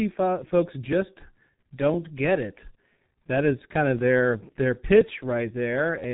fo- folks just don't get it that is kind of their their pitch right there